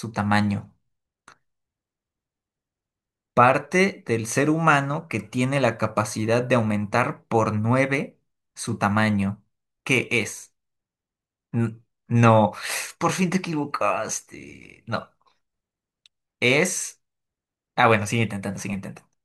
su tamaño. Parte del ser humano que tiene la capacidad de aumentar por 9 su tamaño. ¿Qué es? N- no. Por fin te equivocaste. No. Es... Ah, bueno, sigue intentando, sigue intentando.